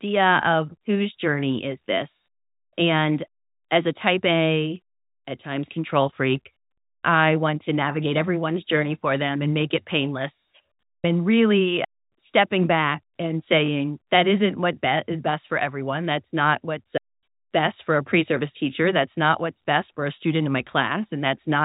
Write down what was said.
idea of whose journey is this? And as a type A, at times control freak, I want to navigate everyone's journey for them and make it painless and really stepping back and saying that isn't what be- is best for everyone. That's not what's best for a pre-service teacher. That's not what's best for a student in my class, and that's not